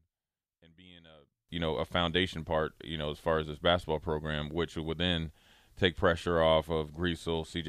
and being a you know a foundation part you know as far as this basketball program, which would then take pressure off of Griesel, C.J.